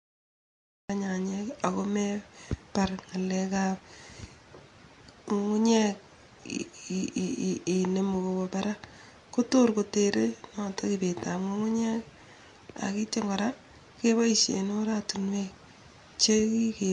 nyanyik ago mebar ng'alekap ng'ung'unyek inemu kobwa parak kotor kotere notok ipeetap ng'ung'unyek ak ityo kora keboisien oratinwek chekigekonech